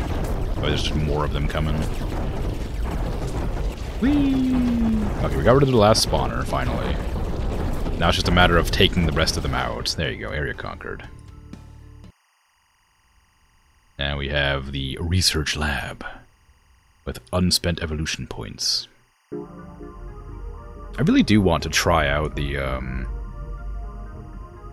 oh, there's just more of them coming. Whee! Okay, we got rid of the last spawner finally. Now it's just a matter of taking the rest of them out. There you go, area conquered. And we have the research lab with unspent evolution points. I really do want to try out the um,